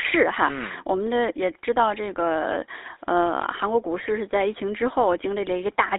市哈。我们的也知道这个呃，韩国股市是在疫情之后经历了一个大